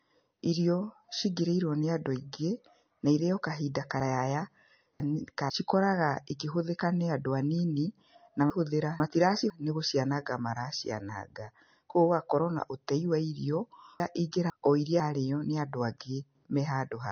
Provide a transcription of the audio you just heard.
irio cingĩrĩirio nĩ andũ aingĩ, na iriyo kahinda kani karaya, cikoraga ikĩhũthĩka nĩ andũ anini, na matiracihũthĩra nĩ gũcianaga maraciananga. Koguo gũgakorwo na ũtei wa irio, o iria ingĩrarĩyo nĩ andũ aingĩ mehandũ